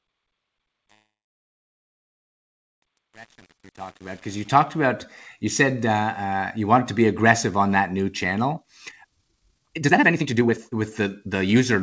to lean into that aggression that you talked about because you talked about you said uh, uh, you want to be aggressive on that new channel, does that have anything to do with with the the user